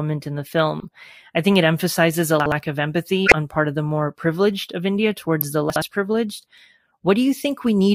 moment in the film. I think it emphasizes a lack of empathy on part of the more privileged of India towards the less privileged. What do you think we need